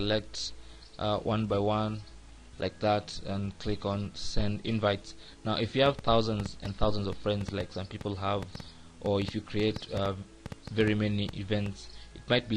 select uh, one by one like that and click on send invites now if you have thousands and thousands of friends like some people have or if you create uh, very many events it might be